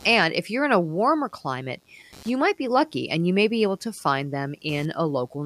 And if you're in a warmer climate, you might be lucky and you may be able to find them in a local